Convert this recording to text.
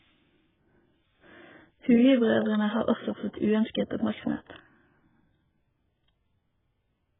Hui-brødrene har også fått uønsket oppmerksomhet.